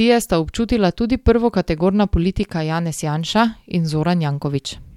sta občutila tudi prvokategorna politika Janez Janša in Zoran Janković.